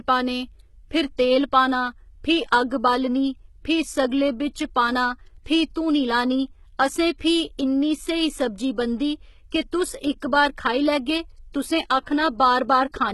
पाने, फिर तेल पाना, फ्ही अग्ग बालनी फ्ही सगले बिच्च पाना फ्ही धूनी लानी असें फ्ही इन्नी स्हेई सब्जी बनदी कि तुस इक बार खाई लैगे तुसें आखना बार बार